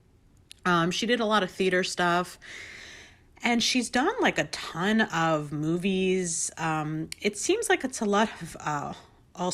Um, she did a lot of theater stuff. And she's done like a ton of movies. Um, it seems like it's a lot of uh,